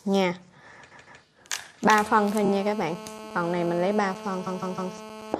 nha ba phân thôi nha các bạn phần này mình lấy 3 phân